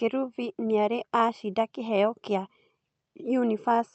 Kirubi nĩ arĩ acĩnda Kĩheo kia nyũnibacĩtĩ